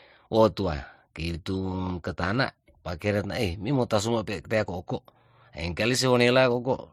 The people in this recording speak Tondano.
wotua itung ketana pakeren nae mimo satomo paitea ko oko' lengkali somonela oko'